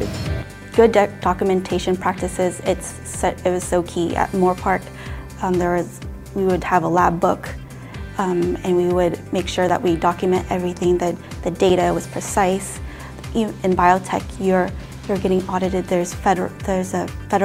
Good doc documentation practices, it's it was so key. At Moorpark, um, there was, we would have a lab book um, and we would make sure that we document everything, that the data was precise. In biotech, you're, you're getting audited. There's, federal, there's a uh, federal